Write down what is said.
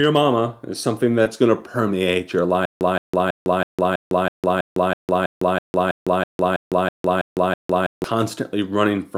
your mama is something that's going to permeate your life. constantly running